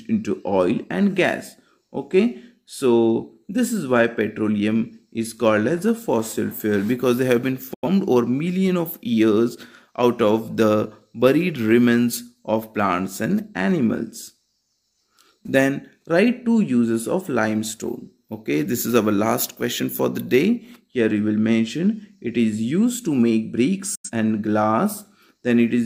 into oil and gas. Okay, so this is why petroleum is called as a fossil fuel because they have been formed over millions of years out of the buried remains of plants and animals. Then write two uses of limestone okay this is our last question for the day here we will mention it is used to make bricks and glass then it is